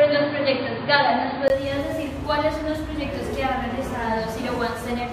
los proyectos. Gala, ¿nos podrías decir cuáles son los proyectos que ha realizado Zero Ones Energy